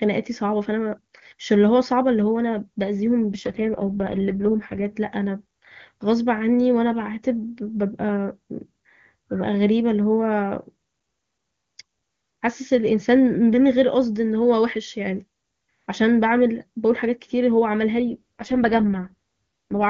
خناقاتي صعبة فانا ما- مش اللي هو صعبة اللي هو انا باذيهم بالشتايم او بقلب لهم حاجات لا انا غصب عني وانا بعاتب ببقى ببقى غريبة اللي هو حاسس الانسان من غير قصد ان هو وحش يعني عشان بعمل بقول حاجات كتير هو عملها لي عشان بجمع ما